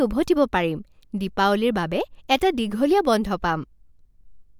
উভতিব পাৰিম। দীপাৱলীৰ বাবে এটা দীঘলীয়া বন্ধ পাম।